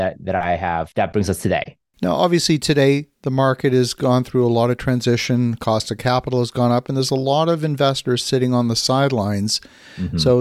that that I have. That brings us today. Now, obviously, today the market has gone through a lot of transition, cost of capital has gone up, and there's a lot of investors sitting on the sidelines. Mm-hmm. So